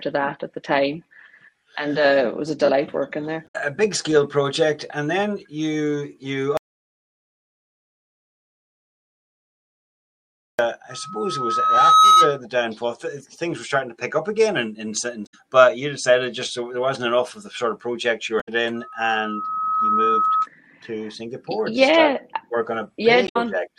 of that at the time, and uh, it was a delight working there. a big scale project, and then you you up the I suppose it was after the, the downfall th- things were starting to pick up again in, in, in but you decided just there wasn't enough of the sort of projects you in, and you moved to Singapore. To yeah, work on a yeah, John. Project.